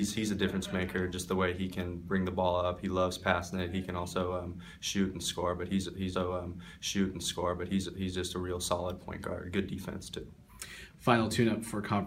he's a difference maker. Just the way he can bring the ball up. He loves passing it. He can also um, shoot and score. But he's he's just a real solid point guard. Good defense too. Final tune-up for conference